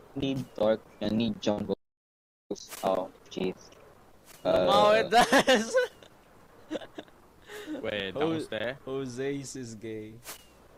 need dark. I need jungle. spruce. Oh, jeez. Uh, it does. wait, downstairs. Jose is gay.